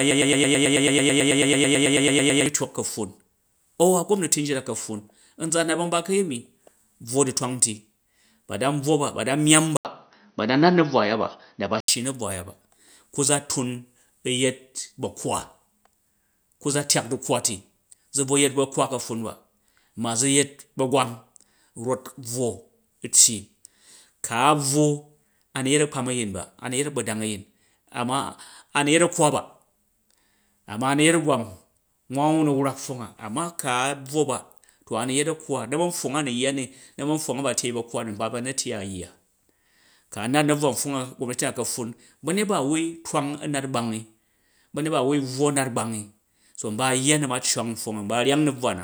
du̱tyok ka̱pffun an a̱ gomnati jit a̱ ka̱pffun nza a̱ nat banba ka̱yemi, buwo du̱twang ti ba dan buwo ba, ba dan myamm ba ba̱ dan nat na̱buwa a̱ta ba da ba shyi a na̱buwa a̱ya ba, ku za tun u̱ yet ba̱kkwa ku̱ za tyak du̱kkwa ti, zu bun yet bu̱kkwa ka̱pffun ba, ma zu̱ yet ba̱gwan ocof buwo u̱tp, ku̱ a buwo a̱nu yet a̱yin ama a̱nu yet a̱kkwa ba ma a̱nu yet a̱gwam, wan wa nu̱ wrak pfong a, ama kn a̱ buwo ba a̱nu̱ yet a̱kkwo, na̱man pfwong a a nu yyan ni na̱man pfwong a ba tyei ba̱kkwa ni nkpa ba nu̱ na̱ tyei a̱yya, ku nat u̱ na̱buwa pfong a gomnati na ka̱pffun ba̱nyet ba wai twang a̱ nat gbang ni to nba a̱yya na̱ macwang npfwong, nba a̱ ryang na̱bwa na